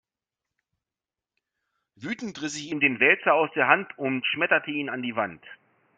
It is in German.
Wütend riss ich ihm den Wälzer aus der Hand und schmetterte ihn an die Wand.